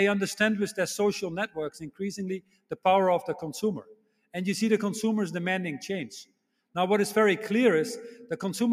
understand with their social networks increasingly the power of the consumer. And you see the consumers demanding change. Now, what is very clear is the consumer